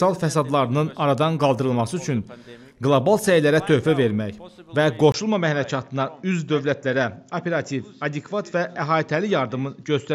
fəsadlarının aradan qaldırılması üçün qlobal səylərə töhfə vermək və qoşulma məhləkatına üz dövlətlərə operativ, adekvat və əhatəli yardımın